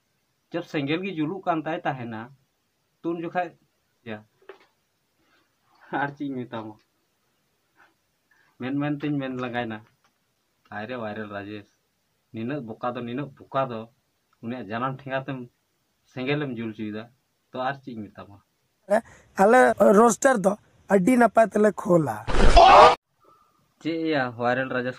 जब सेंगेल गी जुलूकता तहना तुम जोखा और चीतामो मेन मेनते मेन लगे ना आयरे वायरल राजेश नीना बोका नीना बोका जानम ठेगा सेगेलेम जुल चुदा तो आर चीज मेता रोस्टर दो अड्डी नपाय तले खोला चेया वायरल राजेश